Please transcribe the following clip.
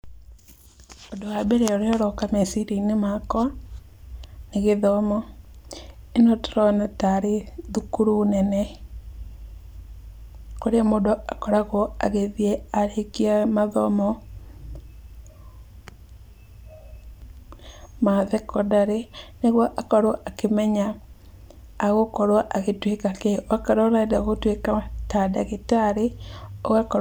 Ũndũ wa mbere ũrĩa ũroka meciria-inĩ makwa nĩ gĩthomo. Ĩno ndĩrona tarĩ thũkũrũ nene kũrĩa mũndũ akoragwo agĩthiĩ arĩkia mathomo ma thekondarĩ. Nĩgũo akorũo akĩmenya agũkorũo agĩtũĩka kĩ, okorũo ũrenda gũtũĩka ta ndagĩtarĩ, ũgakorũo